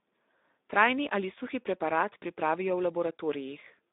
Trajni ali suhi preparat pripravijo v laboratorijih.